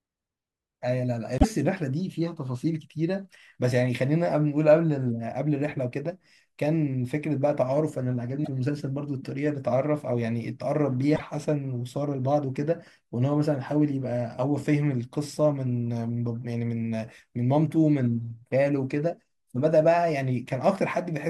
اي لا لا بص الرحله دي فيها تفاصيل كتيره بس يعني خلينا قبل نقول قبل ال- قبل الرحله وكده كان فكره بقى تعارف انا اللي عجبني في المسلسل برضو الطريقه اللي اتعرف او يعني اتقرب بيها حسن وساره لبعض وكده وان هو مثلا حاول يبقى هو فهم القصه من من باب- يعني من من مامته من خاله وكده فبدأ بقى يعني كان اكتر حد بيحس